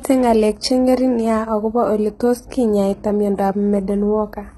ng'alek cheng'ering' nea akopo ole tos kinyaita miondop Marden Walker